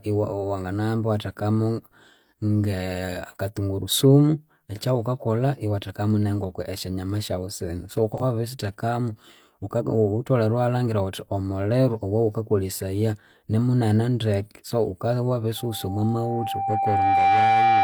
wanginahamba iwathekamu nge akathungurusumu ekyawukakolha iwathekamu nenkoko esyanyama syawu sinu so wukawabisithekamu wutholere iwalhangira wuthi omulhiru owawukakolhesaya nimunene ndeke so wukabya wabisiwusa omwamawutha wukakorongayayu